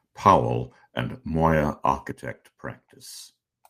Powell and Moya Architect Practice.